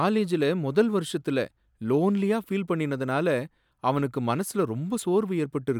காலேஜ்ல முதல் வருஷத்துல லோன்லியா ஃபீல் பண்ணினதால அவனுக்கு மனசுல ரொம்ப சோர்வு ஏற்பட்டிருக்கு.